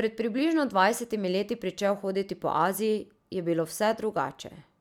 pred približno dvajsetimi leti pričel hoditi po Aziji, je bilo vse drugače.